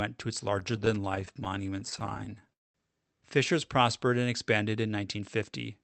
went to its larger than life monument sign. Fisher's prospered and expanded in 1950,